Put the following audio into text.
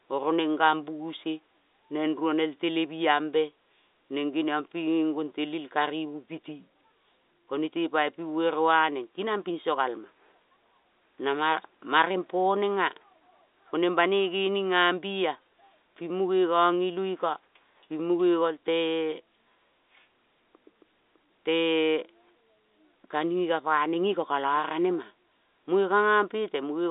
ero neng gambuse ronuel telembiambe, neng geniongping goltelil kanvu piti. Ko poi buereau neng iti nang pingso gal be. Na marmareng ponegea, koneng banoi ganigea mbiea ping mung ngong iluiko, ping munge ngongtee tee kaninga paneng iko kalo ranema. Munge ka ngong pete munge